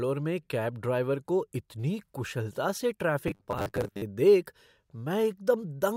में cab driver को इतनी कुशलता से ट्रैफ़िक पार करते देख मैं एकदम